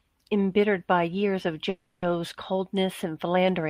Embittered by years of Joe's coldness and philandering,